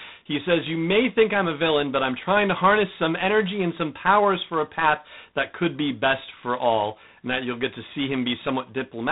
he says, You may think I'm a villain, but I'm trying to harness some energy and some powers for a path that could be best for all, and that you'll get to see him be somewhat diplomatic